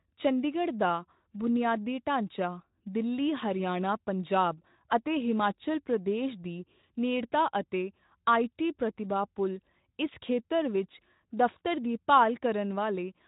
ਚੰਡੀਗੜ੍ਹ ਦਾ ਬੁਨਿਆਦੀ ਢਾਂਚਾ, ਦਿੱਲੀ, ਹਰਿਆਣਾ, ਪੰਜਾਬ ਅਤੇ ਹਿਮਾਚਲ ਪ੍ਰਦੇਸ਼ ਦੀ ਨੇੜਤਾ ਅਤੇ ਆਈਟੀ ਪ੍ਰਤਿਭਾ ਪੂਲ ਇਸ ਖੇਤਰ ਵਿੱਚ ਦਫ਼ਤਰ ਦੀ ਭਾਲ ਕਰਨ ਵਾਲੇ